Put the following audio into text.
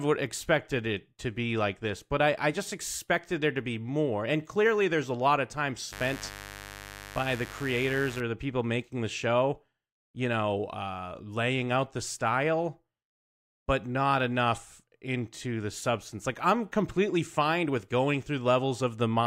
would expected it to be like this, but I, I just expected there to be more. And clearly, there's a lot of time spent by the creators or the people making the show, you know, uh, laying out the style, but not enough into the substance. Like I'm completely fine with going through levels of the